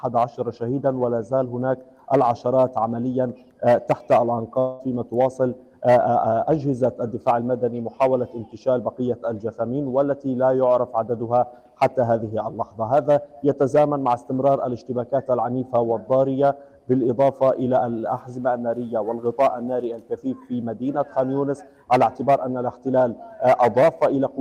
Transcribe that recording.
أحد عشر شهيدا ولا زال هناك العشرات عمليا تحت الأنقاض فيما تواصل آه، آه، آه، أجهزة الدفاع المدني محاولة انتشال بقية الجثامين والتي لا يعرف عددها حتى هذه اللحظة هذا يتزامن مع استمرار الاشتباكات العنيفة والضارية بالإضافة إلى الأحزمة النارية والغطاء الناري الكثيف في مدينة خان يونس على اعتبار أن الاحتلال أضاف إلى